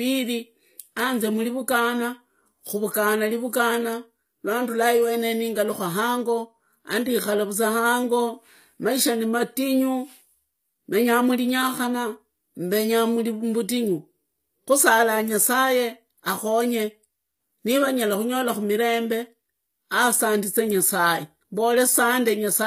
jumapili anzia murivuriana, kuvugana rivugana, lwa ndulaiweneo ningalukanga hango andikala vuzwa hango, maisha nimatingu menyazaa murinyakana menya mvutingu kusala nyasaye akhonye niva nyalakunyolaku mivembe, asandize nyasaye mbole sande nyasaye